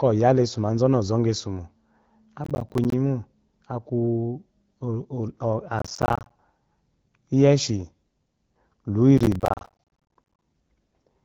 oyaesu mo azɔmu ozogɔ esumo agbakunyi mo aku asa yeshi hiyi nba